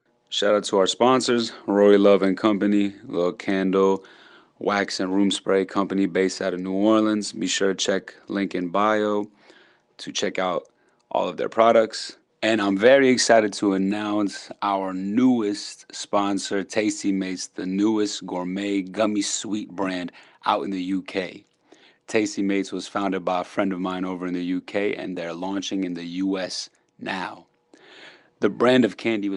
Shout out to our sponsors, Rory Love and Company, Little Candle, Wax and Room Spray Company based out of New Orleans. Be sure to check link in bio to check out all of their products. And I'm very excited to announce our newest sponsor, Tasty Mates, the newest gourmet gummy sweet brand out in the UK. Tasty Mates was founded by a friend of mine over in the UK, and they're launching in the US now. The brand of candy was